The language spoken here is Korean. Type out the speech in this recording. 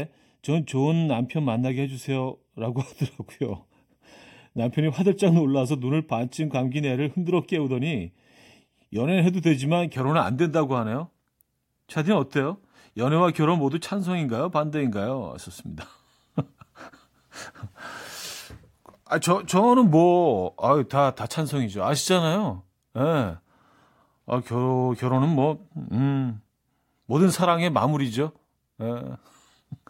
전 좋은 남편 만나게 해주세요. 라고 하더라고요. 남편이 화들짝 놀라서 눈을 반쯤 감긴 애를 흔들어 깨우더니 연애는 해도 되지만 결혼은 안 된다고 하네요. 차디는 어때요? 연애와 결혼 모두 찬성인가요? 반대인가요? 하셨습니다 아, 저, 저는 뭐, 아유, 다, 다 찬성이죠. 아시잖아요. 예. 아, 결, 혼 결혼은 뭐, 음, 모든 사랑의 마무리죠. 예.